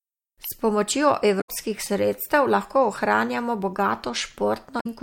S pomočjo evropskih sredstev lahko ohranjamo bogato športno in